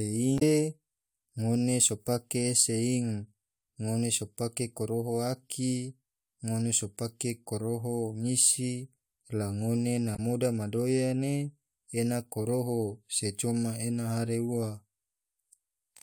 ge ngone so pake ese ing ngone so pake koroho aki, ngone so pake koroho ngisi, la ngone na moda madoya ne ena koroho se coma ena hare ua.